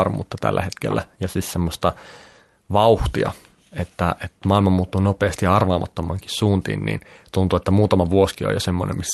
epävarmuutta tällä hetkellä ja siis semmoista vauhtia, että, että maailma muuttuu nopeasti ja arvaamattomankin suuntiin, niin tuntuu, että muutama vuosi on jo semmoinen, missä,